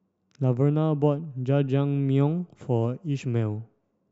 Laverna bought Jajangmyeon for Ishmael